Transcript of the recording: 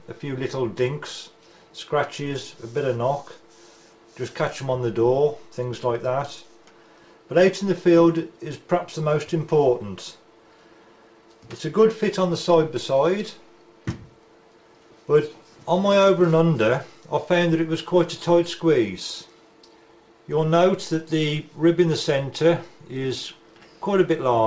a few little dinks, scratches, a bit of knock. Just catch them on the door, things like that. But out in the field is perhaps the most important. It's a good fit on the side by side, but on my over and under I found that it was quite a tight squeeze. You'll note that the rib in the centre is quite a bit